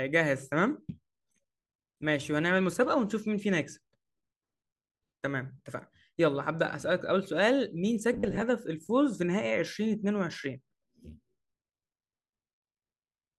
جاهز تمام ماشي وهنعمل مسابقه ونشوف مين فينا يكسب تمام اتفقنا يلا هبدا اسالك اول سؤال مين سجل هدف الفوز في نهائي 2022